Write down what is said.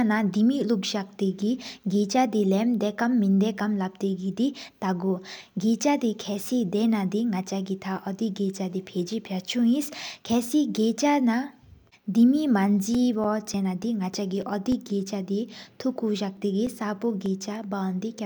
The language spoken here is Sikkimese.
འོ་དེ་གི་ཆག་ན་དེ་མི་ལུག་ཟག་ཏེ་གི། གི་ཆག་དི་ལམ་དེ་ཀམ་ཡ་མེན་ད་ཀམ། ལབ་ཏེ་གི་ཏ་གུ་གི་ཆག་དི་ཁསི་དེ་ན་དི། ནག་ཅ་གི་འོ་དེ་གི་ཆག་དེ་ཕ་ཞེ་ཕ་སུ་ཨིན། ཁསི་གི་ཆག་ན་དེ་མི་མན་ཟེ་བོ་ཆེ་ནི་དི། ན་ཅ་གི་འོ་དོ་གི་ཆག་དི་ཐུགུ་ཀོ་ཟག་ཏེ་གི། ཟེན་ས་ཕོ་གི་ཆག་བཀ་ཧོན་དེ་ཀ་བ་སུ་ཨིན།